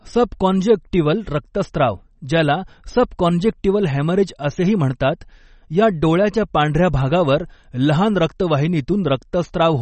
subconjunctival रक्तस्राव, ज्याला subconjunctival haemorrhage असेही म्हणतात, यात डोळ्याच्या पांढऱ्या भागावर लहान रक्तवाहिनीतून रक्तस्त्राव